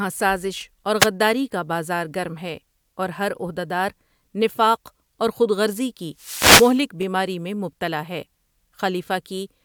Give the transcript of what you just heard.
سازش اور غداری کا بازار گرم ہے اور ہر عہدہ دار نفاق اور خود غرضی کی مہلک بیماری میں مبتلا ہے خلیفہ کی